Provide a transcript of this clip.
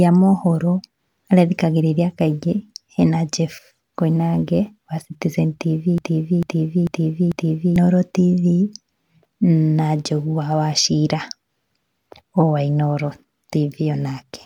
a mohoro arĩa thikagĩrĩria kaingĩ, he na Jeff Koinange wa Citizen TV, Inooro TV na Njogu wa Wachira, o wa Inooro TV o nake.